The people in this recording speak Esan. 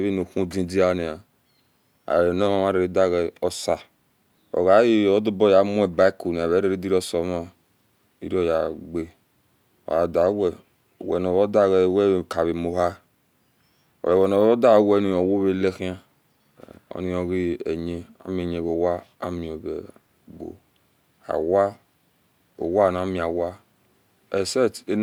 vino nudidan anima raredigae osiana oga e oduoboya mubakuni evere regi rioso-mai ireoyage ogadiguwe wenivediga wekavamuha onivodauwoni ooralihin oni oge yae amiyae gowa amiva awia owia animi awia exsat